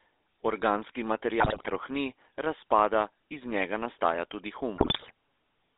Organski material trohni, razpada, iz njega nastaja tudi humus.